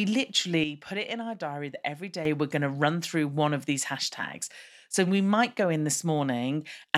literally put it in our diary that every day we're going to run through one of these hashtags. So we might go in this morning,